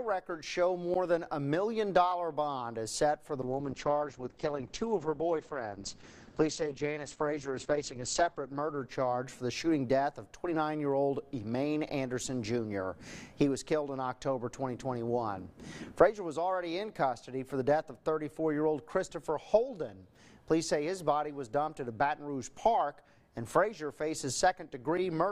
records show more than a million dollar bond is set for the woman charged with killing two of her boyfriends. Police say Janice Frazier is facing a separate murder charge for the shooting death of 29-year-old Emaine Anderson Jr. He was killed in October 2021. Frazier was already in custody for the death of 34-year-old Christopher Holden. Police say his body was dumped at a Baton Rouge park and Frazier faces second-degree murder